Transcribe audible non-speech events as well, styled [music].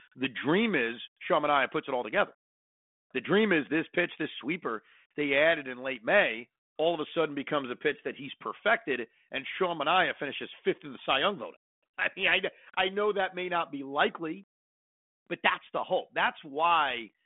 The dream is Sean Manaea puts it all together. The dream is this pitch, this sweeper they added in late May all of a sudden becomes a pitch that he's perfected, and Sean Manaea finishes fifth in the Cy Young voting. [laughs] I mean, I, I know that may not be likely, but that's the hope. That's why